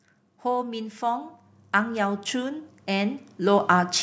Ho Minfong Ang Yau Choon and Loh Ah